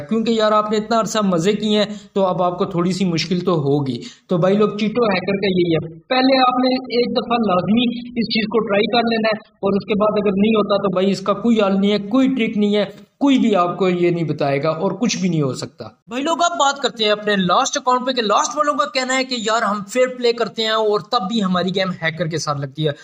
क्योंकि यार आपने इतना अरसा मज़े किए हैं तो अब आपको थोड़ी सी मुश्किल तो होगी तो भाई लोग चीटो हैकर का यही है पहले आपने एक दफ़ा लाजमी इस चीज़ को ट्राई कर लेना है और उसके बाद अगर नहीं होता तो भाई इसका कोई हल नहीं है कोई ट्रिक नहीं है कोई भी आपको ये नहीं बताएगा और कुछ भी नहीं हो सकता भाई लोग अब बात करते हैं अपने लास्ट अकाउंट पे कि लास्ट वालों का कहना है कि यार हम फेयर प्ले करते हैं और तब भी हमारी गेम हैकर के साथ लगती है